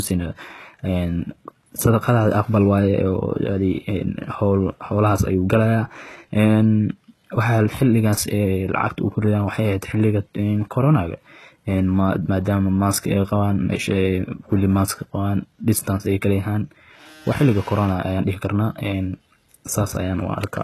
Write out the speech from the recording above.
wax qiimo ah lahayn.